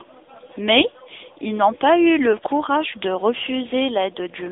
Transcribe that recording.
Mais, ils n'ont pas eu le courage de refuser l'aide du